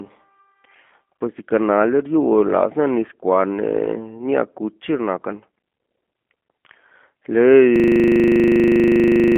puesi kanalə lu nalsə nis kwane nia kuche nakan le